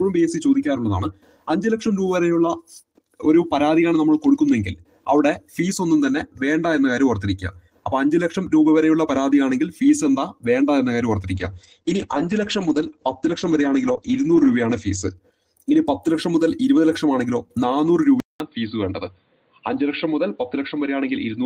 എപ്പോഴും P S C ചോദിക്കാറുള്ളതാണ് അഞ്ച് ലക്ഷം രൂപ വരെയുള്ള ഒരു പരാതിയാണ് നമ്മൾ കൊടുക്കുന്നതെങ്കിൽ അവിടെ ഫീസ് ഒന്നും തന്നെ വേണ്ട എന്ന കാര്യം ഓർത്തിരിക്കുക അപ്പൊ അഞ്ചു ലക്ഷം രൂപ വരെയുള്ള പരാതിയാണെങ്കിൽ ഫീസ് എന്താ വേണ്ട എന്ന കാര്യം ഓർത്തിരിക്കുക ഇനി അഞ്ചു ലക്ഷം മുതൽ പത്ത് ലക്ഷം വരെയാണെങ്കിലോ ഇരുന്നൂറ് രൂപയാണ് ഫീസ് ഇനി പത്ത് ലക്ഷം മുതൽ ഇരുപത് ലക്ഷമാണെങ്കിലോ നാനൂറ് രൂപയാണ് ഫീസ് വേണ്ടത് അഞ്ചു ലക്ഷം മുതൽ പത്ത് ലക്ഷം വരെയാണെങ്കിൽ ഇരുന്നൂറ് രൂപ